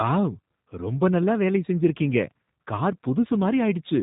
Wow! ரொம்ப நல்லா வேலை செஞ்சிருக்கீங்க. கார் புதுசு மாதிரி ஆயிடுச்சு!